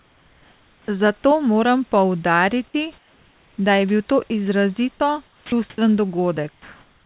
Zato moram poudariti, da je bil to izrazito čustven dogodek.